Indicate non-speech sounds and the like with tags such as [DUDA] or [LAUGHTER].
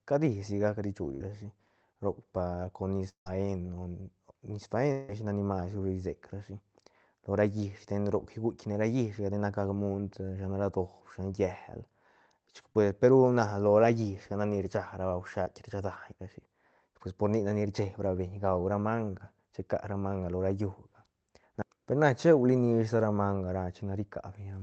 cad is sigac ri chuirashi roc par con nis faen [DUDA] nis faen nac ni mas ru risec rashi lo ra llish ten roc rguitk ne ra llishga ten nac gac munt ra doob shan llél chi peru na lo ra llishga nac ni rcha ra shuait rchadañ rashi pues por nic nac ni rcheb ra beñga gau ra manga chi ca ra manga lo ra llúga pe na cheuli nish sa ra manga china ri ca beñ